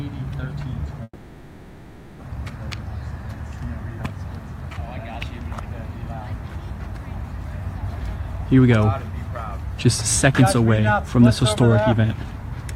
Here we go just seconds away from this historic event.